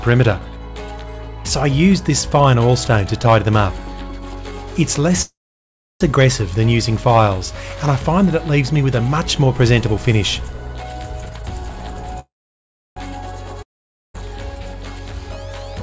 perimeter. So I used this fine oil stone to tidy them up. It's less aggressive than using files, and I find that it leaves me with a much more presentable finish.